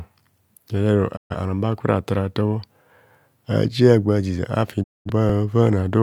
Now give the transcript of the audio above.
serero bhano bhaku retoreto bho jia bhazizia bhafi obor